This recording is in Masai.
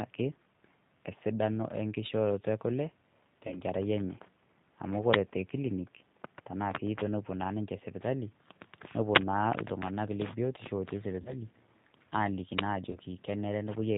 esidano enkishoroto e kule te nkerai enye amu ore te kilniik tana sii tene poo naa ninchee sipitali nepoo naa iltung'anak le biotisho otii sipitali alikii naa ajoki keneere nepooi